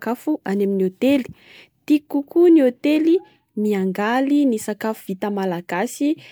misakafo any amin'ny hotely. Tiako kokoa ny hotely miangaly ny sakafo vita malagasy